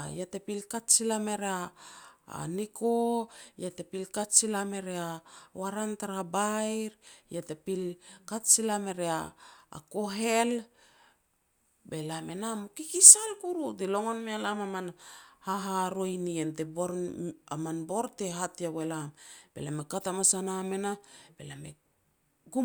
ia te pil kat sila me ria niko, ia te pil kat sila me ria waran tara bair, ia te pil kat sila me ria kohel, be lam e nah mu kikisal kuru ti longon mea lam a man haharoi nien te bor a min bor te hat iau e lam. Be lam e kat hamas a nam e nah, be lam e